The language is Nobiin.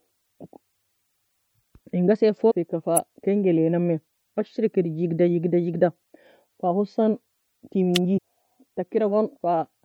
gasie fuga feaka ken jelea namie ashri kir jegda jegda fakir timinjy takir gon